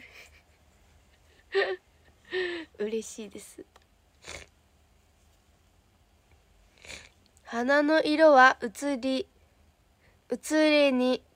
嬉しいです花の色は移り、移りに